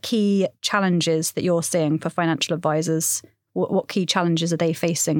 key challenges that you're seeing for financial advisors? What, what key challenges are they facing